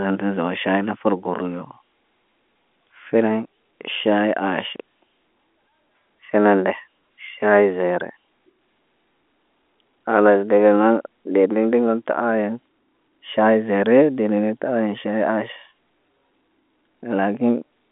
tə zaman ʃay nafar goriyo. Feleŋg ʃayi aaʃe. Feleŋg da ʃayi zere. Alal bagey na deb na dəgan tə aayen. Ʃay zere degeni tə ʃay aʃe. Lakin